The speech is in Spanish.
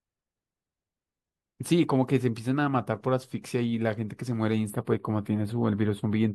sí, como que se empiezan a matar por asfixia y la gente que se muere insta, pues como tiene su, el virus zombie